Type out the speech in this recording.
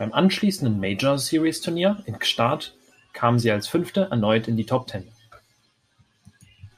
Beim anschließenden Major-Series-Turnier in Gstaad kamen sie als Fünfte erneut in die Top Ten.